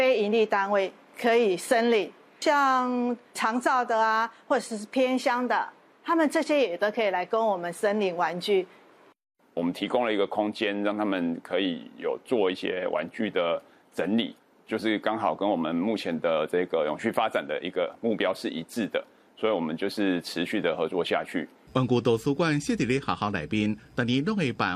非盈利单位可以申领，像长照的啊，或者是偏乡的。他们这些也都可以来跟我们森林玩具。我们提供了一个空间，让他们可以有做一些玩具的整理，就是刚好跟我们目前的这个永续发展的一个目标是一致的，所以我们就是持续的合作下去。万国图书馆设置的学校内边，当年都会办